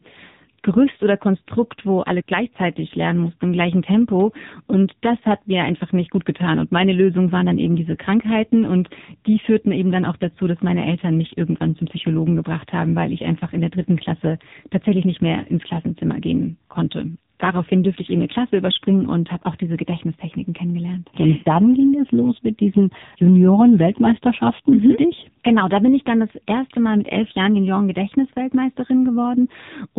Gerüst oder Konstrukt, wo alle gleichzeitig lernen mussten im gleichen Tempo. Und das hat mir einfach nicht gut getan. Und meine Lösung waren dann eben diese Krankheiten und die führten eben dann auch dazu, dass meine Eltern mich irgendwann zum Psychologen gebracht haben, weil ich einfach in der dritten Klasse tatsächlich nicht mehr ins Klassenzimmer gehen konnte daraufhin dürfte ich eben eine Klasse überspringen und habe auch diese Gedächtnistechniken kennengelernt. Und dann ging es los mit diesen Junioren-Weltmeisterschaften mhm. für dich? Genau, da bin ich dann das erste Mal mit elf Jahren Junioren-Gedächtnis-Weltmeisterin geworden.